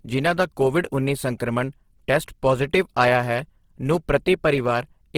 ਜਿਨ੍ਹਾਂ ਦਾ ਕੋਵਿਡ ਉੱਨੀ ਸੰਕ੍ਰਮਣ ਟੈਸਟ ਪਾਜ਼ਿਟਿਵ ਆਇਆ ਹੈ, ਨੂੰ ਪ੍ਰਤੀ ਪਰਿਵਾਰ